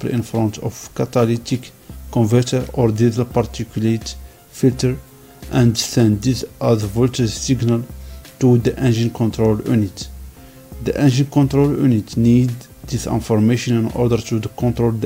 in front of catalytic converter or diesel particulate filter and sends this as voltage signal to the engine control unit. The engine control unit needs this information in order to control the